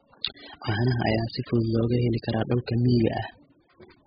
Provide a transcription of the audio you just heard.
Caanaha ayaa si fudud looga heli karaa dhulka miyiga ah.